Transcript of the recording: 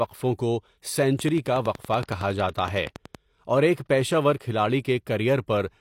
وقفوں کو سنچری کا وقفہ کہا جاتا ہے اور ایک پیشہ ور کھلاڑی کے کیریئر پر